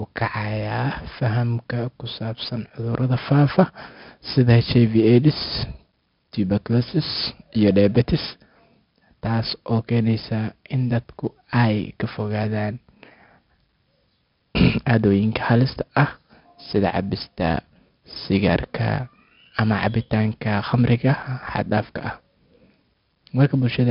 u kacaaya fahamka ku saabsan cudurrada faafa sida HIV/AIDS, tuberculosis, iyo diabetes, taas oo keenaysa in dadku ay ka fogaadaan caadooyinka halista ah sida cabista sigaarka ama cabitaanka khamriga xad-dhaafka ah. Marka bulshada